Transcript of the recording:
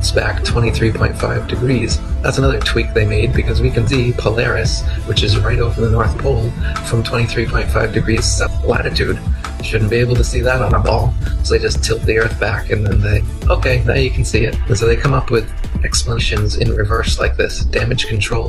back 23.5 degrees. That's another tweak they made because we can see Polaris, which is right over the North Pole, from 23.5 degrees south latitude shouldn't be able to see that on a ball. So they just tilt the Earth back and then they, okay, now you can see it. And so they come up with explanations in reverse like this, damage control,